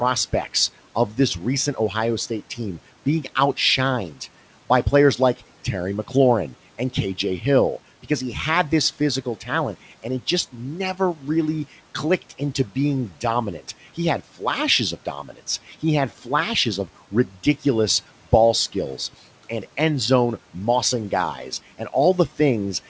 prospects of this recent Ohio State team, being outshined by players like Terry McLaurin and KJ Hill because he had this physical talent and it just never really clicked into being dominant. He had flashes of dominance, he had flashes of ridiculous ball skills and end zone mossing guys and all the things